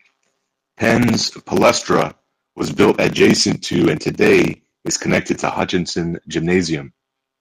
Penn's Palestra was built adjacent to and today is connected to Hutchinson Gymnasium.